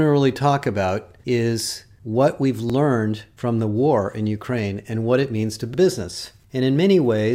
to really talk about is what we've learned from the war in Ukraine and what it means to business. And in many ways,